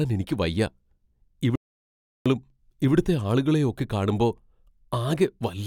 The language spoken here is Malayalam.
എനിക്ക് വയ്യാ. ഇവിടുത്തെ സൗകര്യങ്ങളും ഇവിടുത്തെ ആളുകളെയും ഒക്കെ കാണുമ്പോ അകെ വല്ലാതെ.